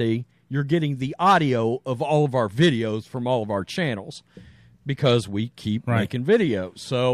you're getting the audio of all of our videos from all of our channels because we keep right. making videos. So